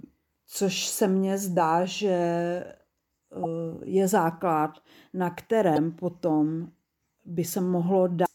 což se mně zdá, že Eh, je základ, na kterém potom by se mohlo dát